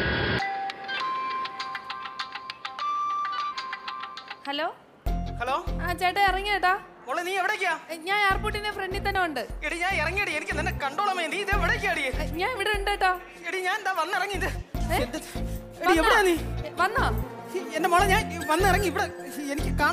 hello hello ആ ചേട്ടാ ഇറങ്ങിയേട്ടാ മോളെ നീ എവിടേക്കാ ഞാൻ പൂട്ടിന്റെ ഫ്രണ്ടിൽ തന്നെ ഉണ്ട് എടി ഞാൻ ഇറങ്ങിയടി എനിക്ക് നിന്നെ കണ്ടോളാം നീ ഇത് എവിടേക്കാടി ഞാൻ ഇവിടെ ഉണ്ട് കേട്ടോ എടി ഞാൻ എന്താ വന്നിറങ്ങി ഇത് എവിടെയാ നീ വന്നോ എന്റെ മോളെ ഞാൻ വന്നിറങ്ങി ഇവിടെ എനിക്ക് കാണാം